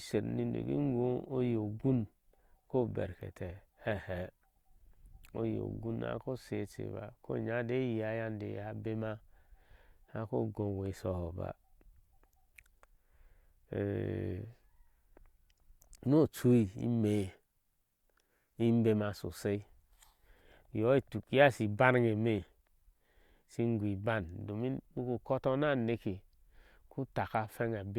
nidaker ni ngho oye ogun ko berkete ehe oye ogun hako sheche baa konya de yeya yande ye asha bema hako gonwe isoho daa nu ochui ime imbema sosai yo ituk iyo ishi banŋe me shui gui bam domin ubaku koto ni anuke utake hweŋi abiŋ